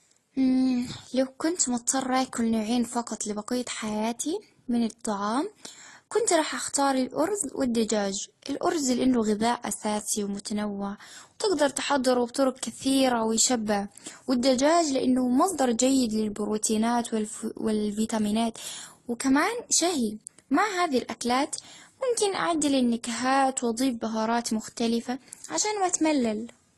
مم لو كنت مضطر آكل نوعين فقط لبقية حياتي من الطعام، كنت راح أختار الأرز والدجاج، الأرز لإنه غذاء أساسي ومتنوع، بتقدر تحضره بطرق كثيرة ويشبع، والدجاج لإنه مصدر جيد للبروتينات و الفيتامينات. وكمان شهي مع هذه الأكلات، ممكن أعدل النكهات وأضيف بهارات مختلفة عشان ما تملل.